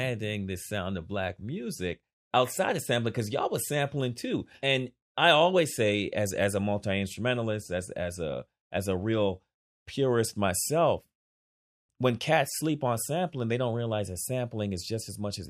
the sound of black music outside of sampling, because y'all was sampling too. And I always say, as as a multi instrumentalist, as as a as a real purist myself, when cats sleep on sampling, they don't realize that sampling is just as much as